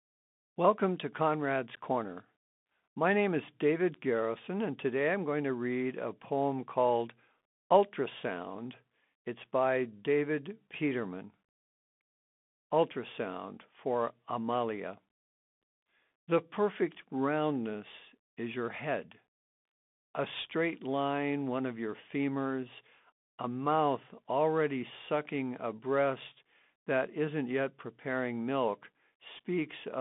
Welcome to Conrad's Corner. My name is David Garrison, and today I'm going to read a poem called Ultrasound. It's by David Peterman. Ultrasound for Amalia. The perfect roundness is your head, a straight line, one of your femurs, a mouth already sucking a breast that isn't yet preparing milk speaks of